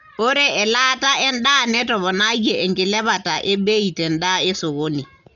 ore elaata endaa netoponayie enkilepata ebei tendaa esokoni.